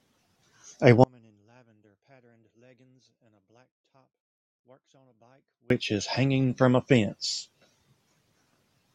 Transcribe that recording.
A woman which is hanging from a fence